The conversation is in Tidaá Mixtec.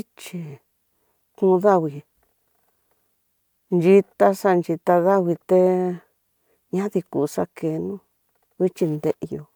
nguichi kon danguii yita xanyita ta dangui té adikuxa kenó nguixhi nreyu